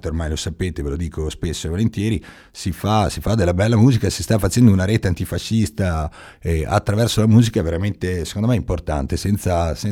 ormai lo sapete, ve lo dico spesso e volentieri, si fa, si fa della bella musica, si sta facendo una rete antifascista eh, attraverso la musica veramente, secondo me, importante, senza, senza